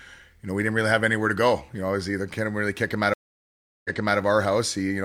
you know, we didn't really have anywhere to go. You know, I was either couldn't really kick him out of our house. He, you